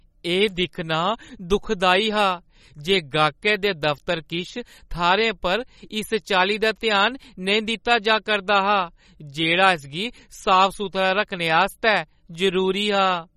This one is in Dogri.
एह् दिक्खना दुखदाई हा जे गाह्‌कै दे दफतर किश थाह्‌रें पर उस चाल्ली दा ध्यान नेईं दित्ता जा करदा हा जेह्ड़ा इसगी साफ-सुथरा रक्खने आस्तै जरूरी हा।